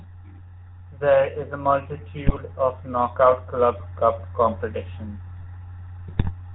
There is a multitude of knockout club cup competitions.